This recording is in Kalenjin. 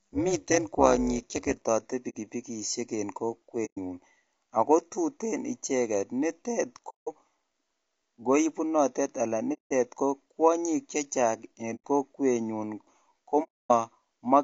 Miteen kwanyiik cheketatii pikipikisheek netai kokwanyiik